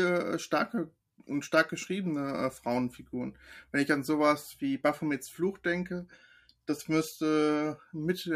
äh, starke und stark geschriebene äh, Frauenfiguren. Wenn ich an sowas wie Baphomets Fluch denke, das müsste Mitte der